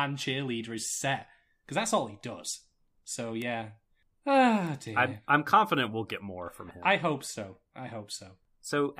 cheerleader is set because that's all he does. So yeah, ah dear. I'm, I'm confident we'll get more from him. I hope so. I hope so. So